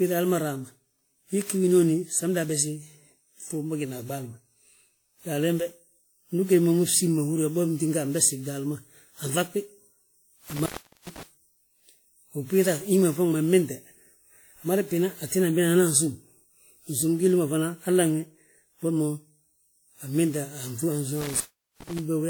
ubbiiŧa hal ma raa ma, wii gí winooni samdi abesi ŧuub ma gina a ɓaali ma. Daali hembe ndu ugí ma mo bsín ma húri yaa, bo ntinga anbesti gdaal ma, anŧag bi. ubbiiŧa hi ma faŋ ma nbinte, umabina antina bin anan súm. Nsúm gilli ma fana hallan wi, Boli mo, ansúmna, ubiiŧa